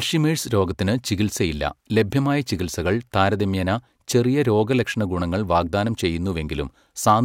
Alzheimer's രോഗത്തിന് ചികിത്സയില്ല, ലഭ്യമായ ചികിത്സകൾ താരതമ്യേന ചെറിയ രോഗലക്ഷണ ഗുണങ്ങൾ വാഗ്ദാനം ചെയ്യുന്നുവെങ്കിലും